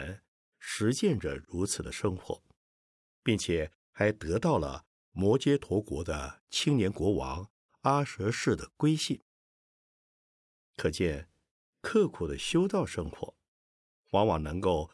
们实践着如此的生活，并且。还得到了摩揭陀国的青年国王阿舍氏的归信，可见刻苦的修道生活，往往能够